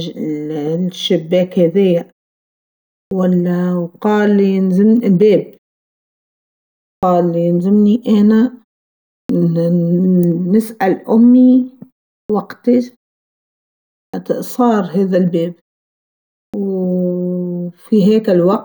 الشباك هاذايا و قال الباب و قال يلزمني أنا نسأل أمي وقتاج صار هاذا الباب و ااا في هاكا الوقت